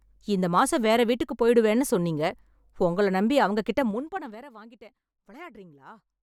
இந்த மாசம் வேற வீட்டுக்குப் போய்டுவேன்னு சொன்னீங்க. உங்கள நம்பி அவங்ககிட்ட முன் பணம் வேற வாங்கிட்டேன். விளையாடறீங்களா?